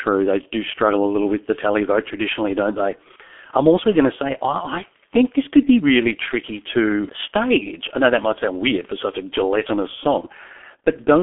true. They do struggle a little with the televote traditionally, don't they? I'm also going to say I, I think this could be really tricky to stage. I know that might sound weird for such a gelatinous song, but don't